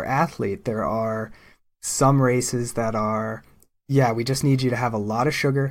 athlete there are some races that are yeah we just need you to have a lot of sugar